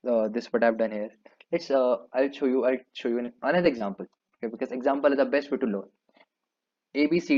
uh, this what i've done here let's uh, i'll show you i'll show you another example okay because example is the best way to learn a b c